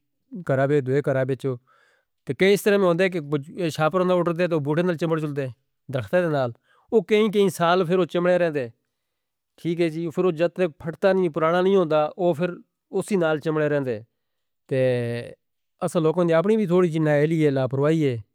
کرابے دویہ کرابے چوں کہ اس طرح میں ہوندے ہیں کہ شاپر آندہ اڑ دے تو بوٹے نال چمڑ چلدے ہیں درختہ دے نال وہ کہیں کہیں سال پھر وہ چمڑے رہندے ہیں ٹھیک ہے جی پھر وہ جتہ پھٹتا نہیں پرانا نہیں ہوندا وہ پھر اسی نال چمڑے رہندے ہیں تے اس لوگوں نے اپنی بھی تھوڑی جی ناہلی ہے لاپروائی ہے